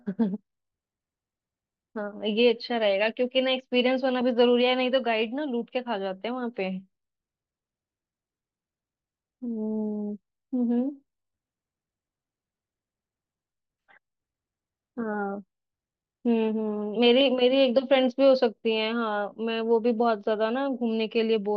हाँ ये अच्छा रहेगा क्योंकि ना एक्सपीरियंस होना भी जरूरी है नहीं तो गाइड ना लूट के खा जाते हैं वहां पे हम्म, हम्म हाँ हम्म हम्म मेरी मेरी एक दो फ्रेंड्स भी हो सकती हैं हाँ मैं वो भी बहुत ज्यादा ना घूमने के लिए